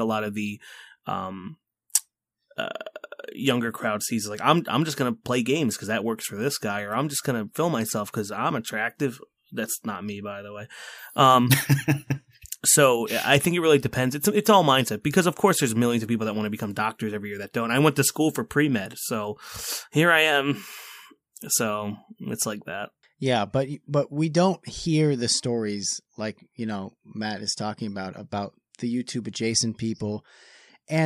a lot of the um, younger crowd sees like I'm I'm just going to play games cuz that works for this guy or I'm just going to film myself cuz I'm attractive. That's not me by the way. Um So I think it really depends. It's it's all mindset because of course there's millions of people that want to become doctors every year that don't. I went to school for pre med, so here I am. So it's like that. Yeah, but but we don't hear the stories like you know Matt is talking about about the YouTube adjacent people,